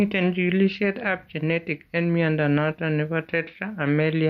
miten chikilisiet ab genetic en mnyondo noton nebo tetra amelia